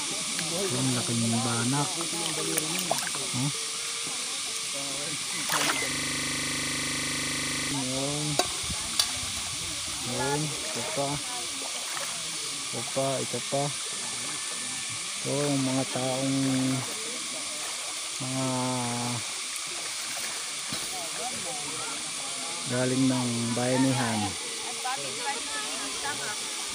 Ang laking banak. yun yun ito pa ito pa ito pa so mga taong mga galing ng bayanihan